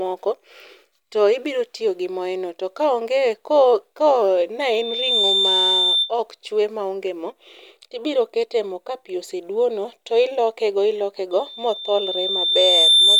moko to ibiro tiyo gi moye no to kaonge ko ko ne en ring'o ma ok chwe ma onge moo tibiro kete mo kapi oseduono iloke go iloke go motholre maber